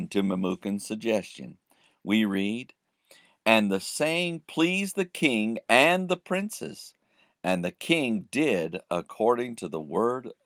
to Memucan's suggestion. We read, And the saying pleased the king and the princes and the king did according to the word